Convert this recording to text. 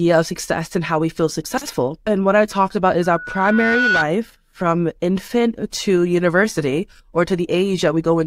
of success and how we feel successful. And what I talked about is our primary life from infant to university or to the age that we go into